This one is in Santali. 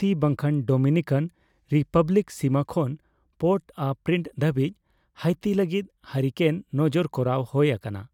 ᱵᱟᱝᱠᱷᱟᱱ ᱰᱳᱢᱤᱱᱤᱠᱟᱱ ᱨᱤᱯᱟᱵᱞᱤᱠ ᱥᱤᱢᱟᱹ ᱠᱷᱚᱱ ᱯᱳᱨᱴᱼᱚᱼᱯᱨᱤᱱᱥ ᱫᱷᱟᱹᱵᱤᱡ ᱦᱟᱭᱛᱤ ᱞᱟᱹᱜᱤᱫ ᱦᱟᱨᱤᱠᱮᱱ ᱱᱚᱡᱚᱨ ᱠᱚᱨᱟᱣ ᱦᱳᱭ ᱟᱠᱟᱱᱟ ᱾